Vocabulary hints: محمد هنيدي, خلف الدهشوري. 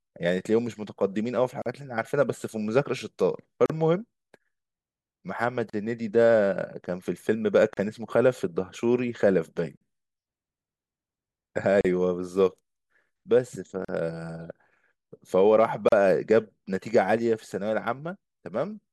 يعني تلاقيهم مش متقدمين قوي في الحاجات اللي احنا عارفينها بس في المذاكره شطار فالمهم محمد هنيدي ده كان في الفيلم بقى كان اسمه خلف الدهشوري خلف باين ايوه بالظبط بس ف فهو راح بقى جاب نتيجة عالية في الثانوية العامة تمام